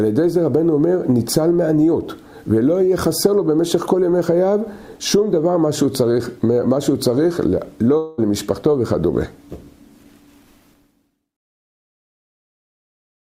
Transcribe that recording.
ידי זה רבנו אומר, ניצל מעניות, ולא יהיה חסר לו במשך כל ימי חייו שום דבר מה שהוא צריך, מה שהוא צריך לו ולמשפחתו וכדומה.